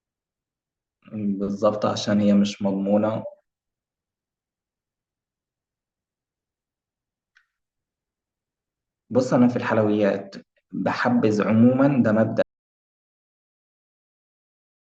بالظبط عشان هي مش مضمونة بص أنا في الحلويات بحبذ عموما ده مبدأ السكر